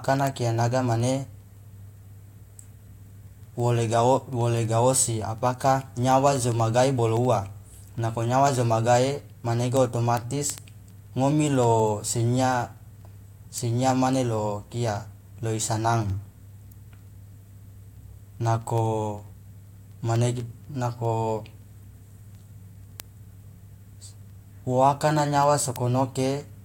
akana kianaga mane wo lega osi apaka nyawa jo magae bolo uwa nako nyawa jo magae manege otomatis ngomi lo singia singia mane lo kia lo isanang nako wo akana nyawa sokonoke